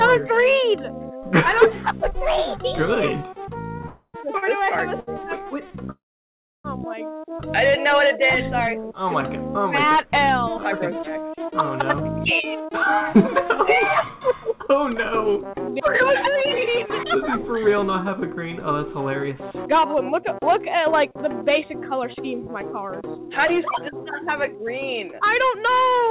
don't have a green. I don't have a green. Good. Where do I have a Wait. Oh my. I didn't know what it did. Sorry. Oh my god. Oh my. Matt god. L. Oh no. no. Oh no! Does he for real not have a green? Oh, that's hilarious. Goblin, look at look at like the basic color scheme of my cars. How do you still not have a green? I don't